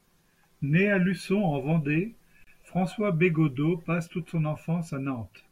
Né à Luçon en Vendée, François Bégaudeau passe toute son enfance à Nantes.